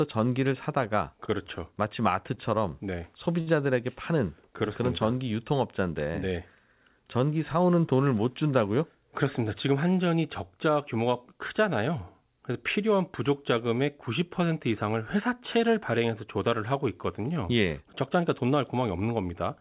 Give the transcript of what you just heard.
전기를 사다가 그렇죠. 마치 마트처럼 네. 소비자들에게 파는 그렇습니다. 그런 전기 유통업자인데 네. 전기 사오는 돈을 못 준다고요? 그렇습니다. 지금 한전이 적자 규모가 크잖아요. 그래서 필요한 부족 자금의 90% 이상을 회사채를 발행해서 조달을 하고 있거든요. 예. 적자니까 돈 나올 구멍이 없는 겁니다.